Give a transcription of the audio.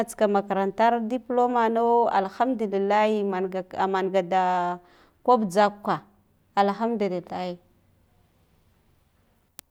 tsika makarantar diplomano alhamdullilahi manga ku manga ku manga da koɓ tzak ka alhamdullilahi